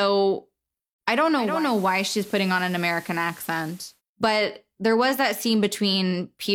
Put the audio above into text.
So I don't know why she's putting on an American accent, but there was that scene between